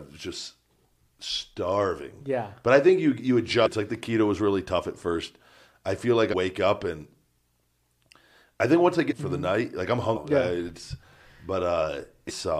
just starving. Yeah. But I think you you adjust It's like the keto was really tough at first. I feel like wake up and I think once I get for mm-hmm. the night. Like I'm hungry Yeah. Uh, it's, but uh, it's